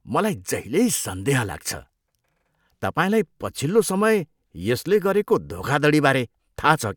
मलाई जहिल्यै सन्देह लाग्छ। तपाईँलाई पछिल्लो समय यसले गरेको धोखाधडीबारे थाहा छ